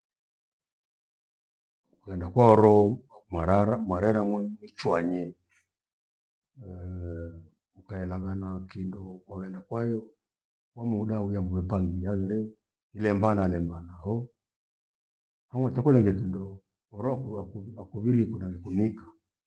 Ukaenda kwaoro mwarara mwerera mwingi chwanye, mkaelangana kindo kwagenda kwahiyo, wa muda uya uwepangia wiree, ilemba nalemba naho hang'u takula ghetu ndo uro- ako- akuviri kunavikanika,